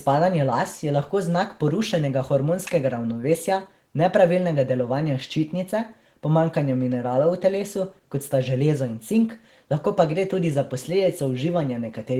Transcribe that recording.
izpadanje las je lahko znak porušenega hormonskega ravnovesja, nepravilnega delovanja ščitnice, pomanjkanja mineralov v telesu, kot sta železo in cink, lahko pa gre tudi za posledico uživanja nekaterih